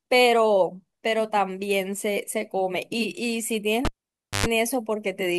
pero, pero también se, se come. Y, y si tienes en eso, porque te